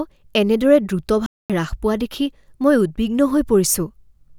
এনেদৰে দ্ৰুতভাৱে হ্ৰাস পোৱা দেখি মই উদ্বিগ্ন হৈ পৰিছোঁ।